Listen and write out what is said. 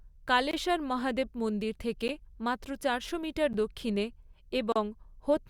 কালেসার মহাদেব মন্দির থেকে মাত্র চারশো মিটার দক্ষিণে এবং হথনি